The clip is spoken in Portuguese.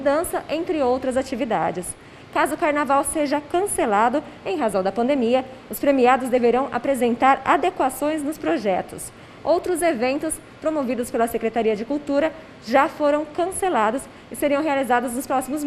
dança, entre outras atividades. Caso o carnaval seja cancelado em razão da pandemia, os premiados deverão apresentar adequações nos projetos. Outros eventos promovidos pela Secretaria de Cultura já foram cancelados e seriam realizados nos próximos